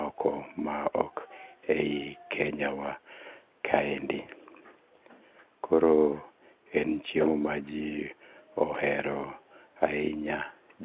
oko ma ok e yi Kenya wa kaendi. Koro en chiemo ma ji ohero ahinya.